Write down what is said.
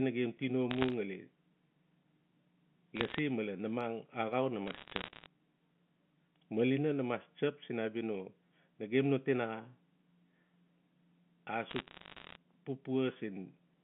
nagem tino mu ngali lasi male namang axau na mas tsap. Malina na mas tsap siin abia no nagem no tinaxa. Asuk papua siin